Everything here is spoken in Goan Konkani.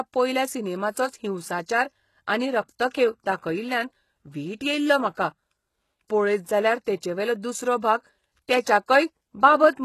पयल्या सिनेमाचोच हिंसाचार आनी रक्तखेव दाखयिल्ल्यान वीट येयल्लो म्हाका. पळयत जाल्यार तेचेवेलो दुसरो भाग तेच्याकय बाबत